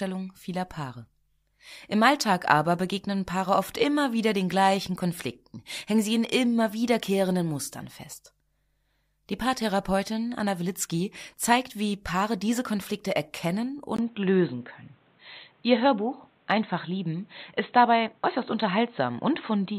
vieler Paare. Im Alltag aber begegnen Paare oft immer wieder den gleichen Konflikten, hängen sie in immer wiederkehrenden Mustern fest. Die Paartherapeutin Anna Wilitzki zeigt, wie Paare diese Konflikte erkennen und lösen können. Ihr Hörbuch Einfach lieben ist dabei äußerst unterhaltsam und fundiert